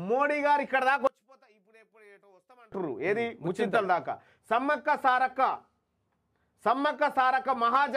మోడీ గారు ఇక్కడ దాకా వచ్చిపోతా ఇప్పుడు ఎప్పుడు ఏటో వస్తామంటారు ఏది ముచింతల దాకా సమ్మక్క సారక్క సమ్మక్క సారక్క మహాజాతర